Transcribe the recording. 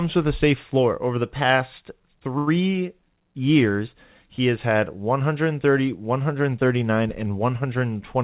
comes with a safe floor. Over the past three years, he has had 130, 139, and 129